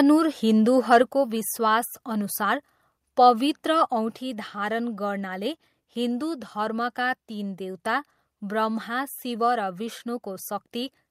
हिन्दुहरूको विश्वासअनुसार, पवित्र औँठी धारण गर्नाले हिन्दु धर्मका तिन देवता, ब्रह्मा, शिव र विष्णुको शक्ति